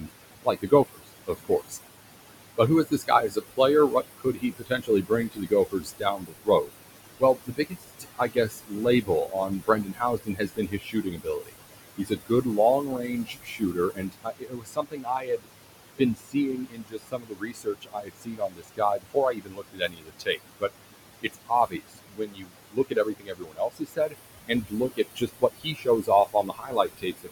like the Gophers, of course. But who is this guy as a player? What could he potentially bring to the Gophers down the road? Well, the biggest, I guess, label on Brendan Hausen has been his shooting ability. He's a good long range shooter, and it was something I had been seeing in just some of the research I had seen on this guy before I even looked at any of the tape. But it's obvious when you look at everything everyone else has said and look at just what he shows off on the highlight tapes that